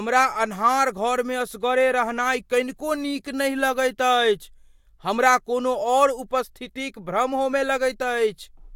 हमरा अन्हार घरमे असगरे रहनाइ कनिको नीक नहि लगैत अछि, हमरा कोनो औऱ उपस्थितिक भ्रम होमय लगैत अछि।